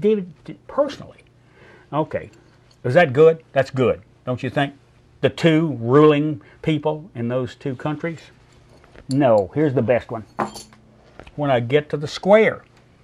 did it personally. Okay, is that good? That's good, don't you think? The two ruling people in those two countries. No, here's the best one. When I get to the square,